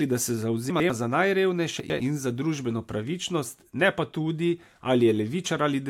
da se zavzema za najrevnejše in za družbeno pravičnost, ne pa tudi, ali je levičar ali